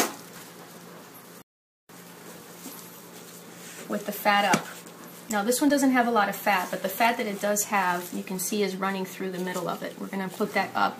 with the fat up. Now this one doesn't have a lot of fat, but the fat that it does have, you can see is running through the middle of it. We're going to put that up